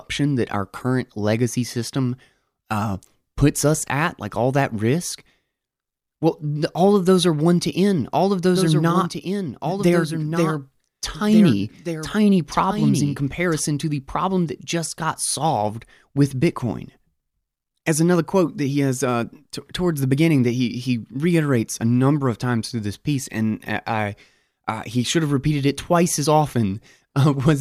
corruption that our current legacy system uh, puts us at, like all that risk. Well, all of those are one to n. All of those are not. They are they are tiny, tiny problems in comparison to the problem that just got solved with Bitcoin. As another quote that he has uh, t- towards the beginning that he he reiterates a number of times through this piece, and I. Uh, I uh, he should have repeated it twice as often uh, was